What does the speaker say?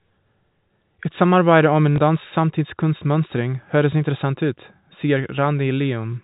- Et samarbeid om en dansk samtidskunstmønstring høres interessant ut, sier Randi Lium.